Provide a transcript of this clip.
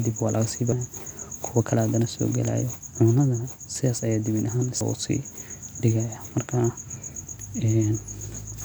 kadib walagasibibixinaya kuwa kale hathana sogalayo cunada na sidas aya losigadaya.